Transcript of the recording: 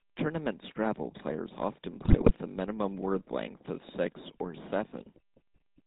Tournament Scrabble players often play with a minimum word length of six or seven.